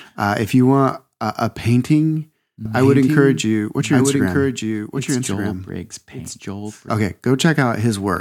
Uh, if you want a, a painting, mm-hmm. I would encourage you. What's your Instagram? It's Joel Briggs Paint. Okay, go check out his work.